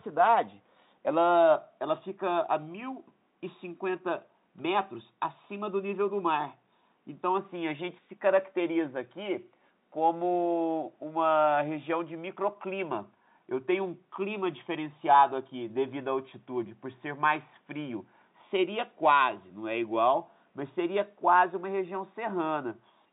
cidade, ela, ela fica a mil e cinquenta metros acima do nível do mar. Então, assim, a gente se caracteriza aqui como uma região de microclima. Eu tenho um clima diferenciado aqui devido à altitude, por ser mais frio. Seria quase, não é igual, mas seria quase uma região serrana.